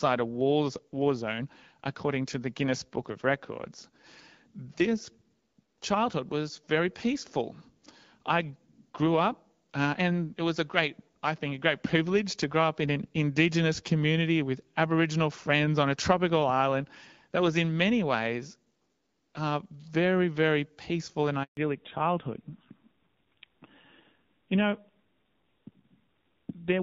a war, war zone, according to the Guinness Book of Records, this childhood was very peaceful. I grew up uh, and it was a great, I think, a great privilege to grow up in an Indigenous community with Aboriginal friends on a tropical island that was in many ways a very, very peaceful and idyllic childhood. You know, there